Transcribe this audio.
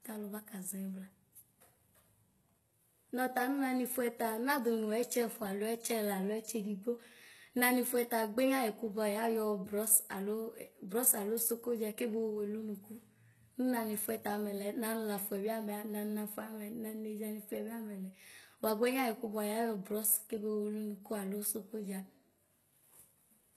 kalu bakaʒa ɛvla. Nɔta nu manifuɛta nadu nu ɛtsɛfua alo ɛtsɛla alo ɛtsɛdigbo. Naniƒuɛ ta egbenya yɛku bua yayɔ brɔss alo ɛ brɔss alo sokodia kɛboo welunuku. Nnanƒuɛta amɛlɛ manlafuɛ biamɛ, nannafuɛ biamɛ, nannedʒɔ nifuɛ bi amɛ lɛ wuagbenya yɛku bua yao brɔss keboo welunuku alo sokodia.